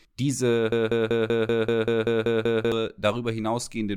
diese unsere darüber hinausgehenden